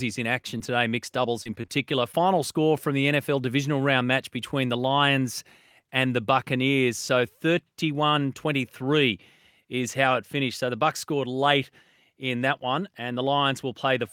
Aussies in action today, mixed doubles in particular. Final score from the NFL divisional round match between the Lions and the Buccaneers. So 31 23 is how it finished. So the Bucks scored late in that one, and the Lions will play the